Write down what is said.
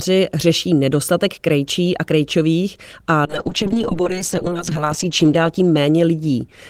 řeší nedostatek krejčí a krejčových a na učební obory se u nás hlásí čím dál tím méně lidí.